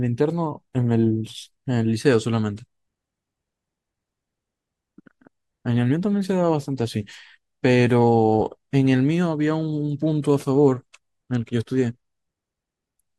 interno en el, en el liceo solamente. En el mío también se daba bastante así, pero en el mío había un, un punto a favor en el que yo estudié,